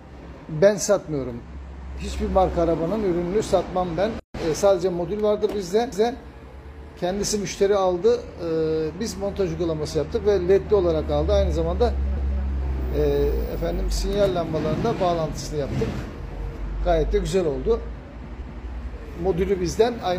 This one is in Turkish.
Ben satmıyorum. Hiçbir marka arabanın ürününü satmam ben. E, sadece modül vardır bizde. Kendisi müşteri aldı. E, biz montaj uygulaması yaptık ve ledli olarak aldı. Aynı zamanda e, efendim sinyal lambalarını da bağlantısını yaptık. Gayet de güzel oldu. Modülü bizden,